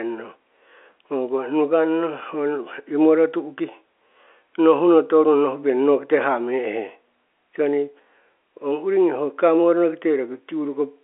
tuhenong. Ho ong koh nukang nno, honno imoro tu'uki, nohuno torunno nohurupe nong, nokite haha'a me'ehe. Tiko ni owo uri ngi ho kaumorono kite, roki tiuruko